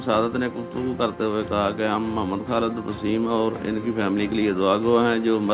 सादत ने गुफ्तु करते हुए कहा कि हम मोहम्मद खालद वसीम और इनकी फैमिली के लिए दुआगो हैं जो